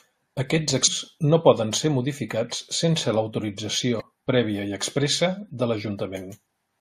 Aquests extrems no poden ser modificats sense l'autorització prèvia i expressa de l'Ajuntament.